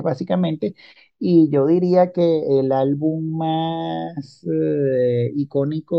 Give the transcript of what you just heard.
básicamente, y yo diría que el álbum más eh, icónico